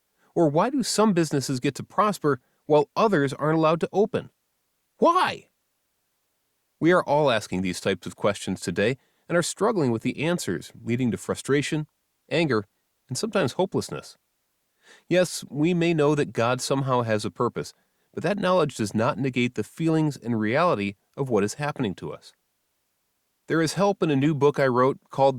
Or why do some businesses get to prosper while others aren't allowed to open? Why? We are all asking these types of questions today and are struggling with the answers, leading to frustration, anger, and sometimes hopelessness. Yes, we may know that God somehow has a purpose, but that knowledge does not negate the feelings and reality of what is happening to us. There is help in a new book I wrote called